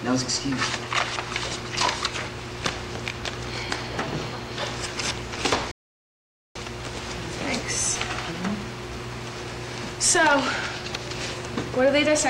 I was excused. Thanks. So, what are they dissecting?